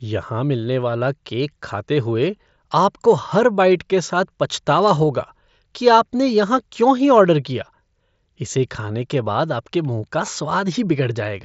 यहां मिलने वाला केक खाते हुए आपको हर बाइट के साथ पछतावा होगा कि आपने यहाँ क्यों ही ऑर्डर किया, इसे खाने के बाद आपके मुँह का स्वाद ही बिगड़ जाएगा।